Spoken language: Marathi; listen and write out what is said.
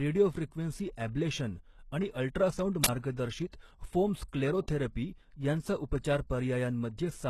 रेडिओफ्रिक्वेंसी ॲब्लेशन आणि अल्ट्रासाऊंड मार्गदर्शित फोम स्क्लेरोथेरपी यांचा उपचार पर्यायांमध्ये